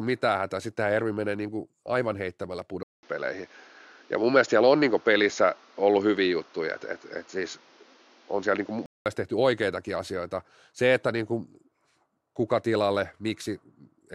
mitään hätää. Sitten Ervi menee niin kuin aivan heittämällä pudotuspeleihin. Ja mun mielestä siellä on niin kuin pelissä ollut hyviä juttuja, että et, et siis on siellä niin kuin mun mielestä tehty oikeitakin asioita. Se, että niin kuin kuka tilalle, miksi,